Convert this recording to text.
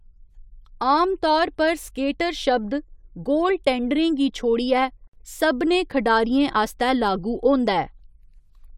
आमतौर पर स्केटर शब्द गोल टेंडरें गी छोड़ियै सभनें खढारियें आस्तै लागू होंदा ऐ।